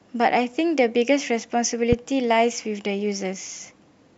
but I think the biggest responsibility lies with the users